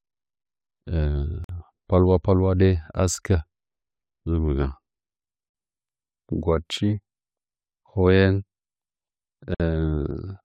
palwa palwa den a sɨkɚ nggɨ mɨndɚn gwadchi hoyen